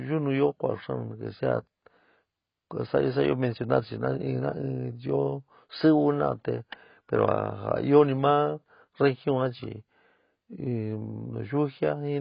yuúnuyo kua'a xaán en que sea ja sa'ayo sa'ayo mencionar chi naaá in na iɨn ɨó siwi ji na'a te pero ja ióni maá región a chi nuyujía jɨn